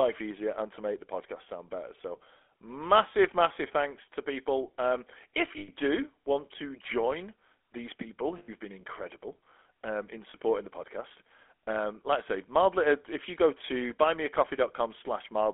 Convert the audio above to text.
life easier and to make the podcast sound better. So, massive, massive thanks to people. Um, if do want to join these people who've been incredible um, in supporting the podcast. Um, like I say, mildly, uh, if you go to buymeacoffee.com slash